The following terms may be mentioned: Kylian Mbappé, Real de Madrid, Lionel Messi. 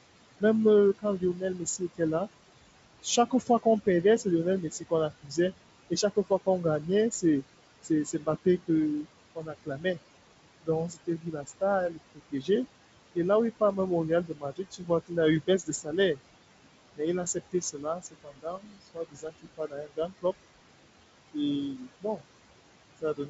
Même euh, quand Lionel Messi était là, chaque fois qu'on perdait, c'est Lionel Messi qu'on accusait. Et chaque fois qu'on gagnait, c'est c'est c'est Mbappé que qu'on acclamait. Donc, c'était lui la star, le protégé. Et là où il part même au Real de Madrid, tu vois qu'il a eu baisse de salaire. Mais il a accepté cela, cependant, soit disant qu'il part dans un grand club. Et bon, ça a donné